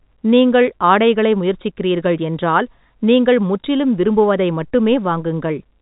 நீங்கள் ஆடைகளை முயற்சிக்கிறீர்கள் என்றால், நீங்கள் முற்றிலும் விரும்புவதை மட்டுமே வாங்குங்கள்.